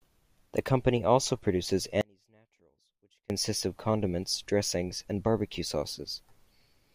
The company also produces Annie's consists of condiments, dressings, and barbecue sauces.